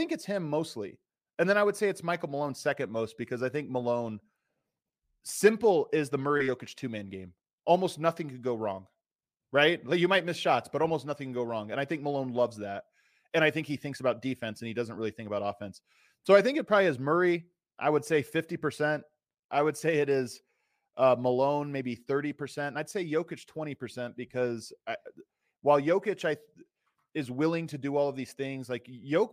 think it's him mostly. And then I would say it's Michael Malone second most because I think Malone simple is the Murray Jokic two man game. Almost nothing could go wrong, right? Like you might miss shots, but almost nothing can go wrong. And I think Malone loves that. And I think he thinks about defense and he doesn't really think about offense. So I think it probably is Murray, I would say 50%. I would say it is uh, Malone, maybe 30%. I'd say Jokic 20% because I, while Jokic I, is willing to do all of these things, like Jokic